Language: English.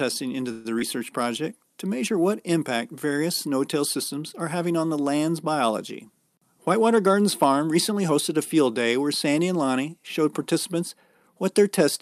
testing into the research project to measure what impact various no-till systems are having on the land's biology. Whitewater Gardens Farm recently hosted a field day where Sandy and Lonny showed participants what they're testing